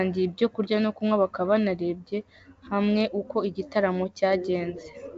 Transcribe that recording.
ibyo kurya no kunwa, bakaba banarebeye hamwe uko igitaramo cyagenze.